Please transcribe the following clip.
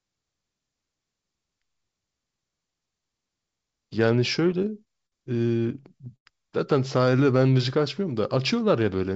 Yani şöyle e, zaten sahilde ben müzik açmıyorum da açıyorlar ya böyle